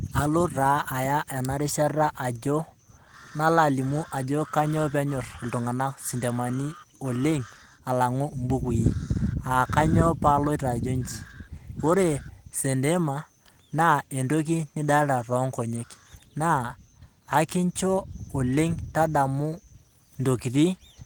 Kalo na aya enarishata ajo ,nalobalimu ajo kanyio peenyor ltunganak sintemani alangu mbukui, aa kanyio palo ajo nji? Ore sentema naa entoki nidolita tonkonyek naa akincho oleng tadamu ntokitin